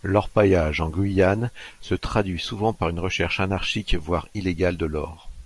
L'orpaillage en Guyane se traduit souvent par une recherche anarchique voire illégale de l'or.